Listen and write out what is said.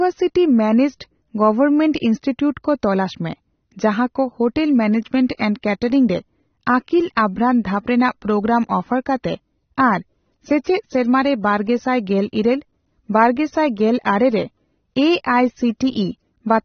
university managed government institute ᱠᱚ ᱛᱚᱞᱟᱥ ᱢᱮ ᱡᱟᱦᱟᱠᱚ ᱦᱳᱴᱮᱞ ᱢᱮᱱᱮᱡᱢᱮᱱᱴ ᱮᱱᱰ ᱠᱮᱴᱮᱨᱤᱝ ᱨᱮ ᱟᱹᱠᱤᱞ ᱟᱵᱷᱨᱟᱱ ᱫᱷᱟᱯ ᱨᱮᱱᱟᱜ ᱯᱨᱳᱜᱨᱟᱢ ᱚᱯᱷᱟᱨ ᱠᱟᱛᱮ ᱟᱨ ᱥᱮᱪᱮᱫ ᱥᱮᱨᱢᱟᱨᱮ ᱵᱟᱨᱜᱮᱥᱟᱭ ᱜᱮᱞ ᱤᱨᱟᱹᱞ ᱼᱵᱟᱨᱜᱮᱥᱟᱭ ᱜᱮᱞ ᱟᱨᱮ ᱨᱮ A I C T E